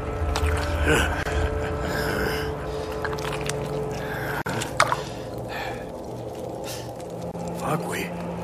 Wagwe.